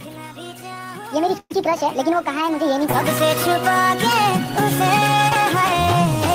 है ये मेरी स्कूल की क्रश है लेकिन वो कहां है मुझे ये नहीं पता छुपा के